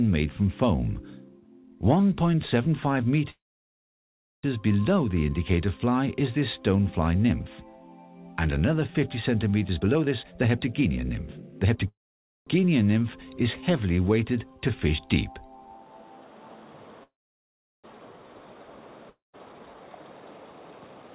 made from foam. 1.75 meters below the indicator fly is this stonefly nymph, and another 50 centimeters below this, the Heptagenia nymph. The Heptagenia nymph is heavily weighted to fish deep.